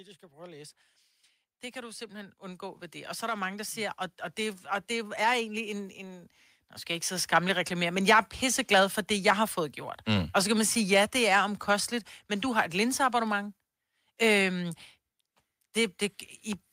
de skal prøve at læse. Det kan du simpelthen undgå ved det. Og så er der mange, der siger, og, og, det, og det er egentlig en... en nu skal jeg ikke så skamligt reklamere, men jeg er pisseglad for det, jeg har fået gjort. Mm. Og så kan man sige, ja, det er omkosteligt, men du har et linseabonnement. Øhm, det, det, i,